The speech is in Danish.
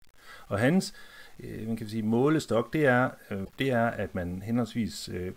Og hans øh, man kan sige, målestok, det er, øh, det er, at man henholdsvis øh,